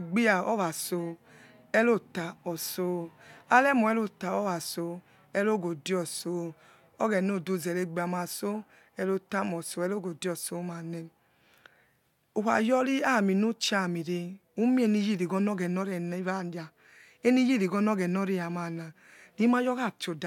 enegbia oraso erota otso aremo erota oraso evighate otso oghena odi zere bia maso enota ma ots eroghode otsomane ukha liyori amimichi: ami eeh umieniyirighe nogenareniwans eniyirighon oghena iamana rimayakhafiodada